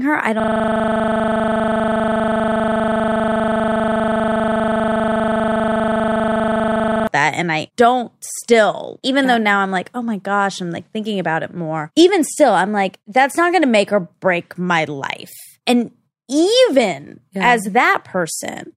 her, I don't that. And I don't still, even yeah. though now I'm like, oh my gosh, I'm like thinking about it more. Even still, I'm like, that's not going to make or break my life. And even yeah. as that person,